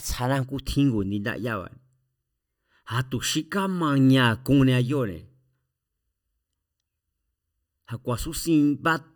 kátsjaná ngu tjíngu indi ndáyába̱, a̱ tu̱ xi kámañaa̱kunnia kíóo̱ne̱. A̱ ku̱a̱súsin bátu